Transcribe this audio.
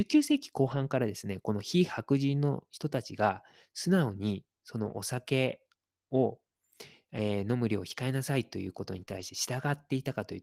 19世紀後半からですね、この非白人の人たちが素直にそのお酒を、えー、飲む量を控えなさいということに対して従っていたかという